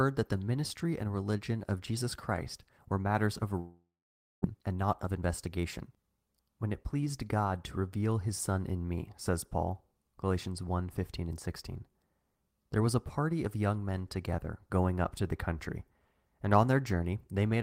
heard that the ministry and religion of Jesus Christ were matters of and not of investigation. When it pleased God to reveal his Son in me, says Paul, Galatians 1 15 and 16 there was a party of young men together going up to the country, and on their journey they made